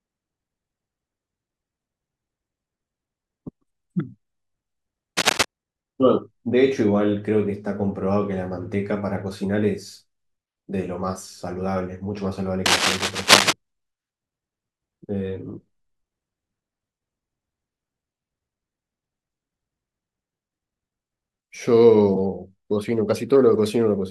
Bueno, de hecho, igual creo que está comprobado que la manteca para cocinar es de lo más saludable, es mucho más saludable que el aceite, por ejemplo. Eh, yo cocino, casi todo lo que cocino lo